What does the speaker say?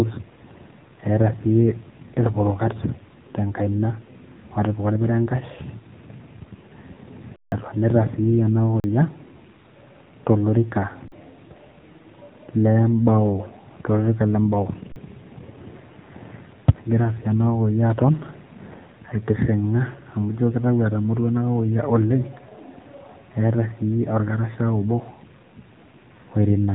eeta sj irpurukat tenakaina otipika etonita si enakokoyia tolorika le mbao egira si ena kokoyia aton aitiringa amu ino kitau etamorua enakokoyia oleng eeta si orkarasah obo